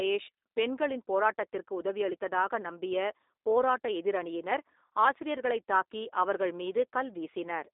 ராயேஷ் பெண்களின் போராட்டத்திற்கு உதவியளித்ததாக நம்பிய போராட்ட எதிரணியினர் ஆசிரியர்களைத் தாக்கி அவர்கள் மீது கல் வீசினர்.